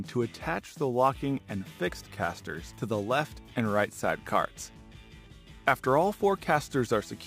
to attach the locking and fixed casters to the left and right side carts. After all four casters are secure,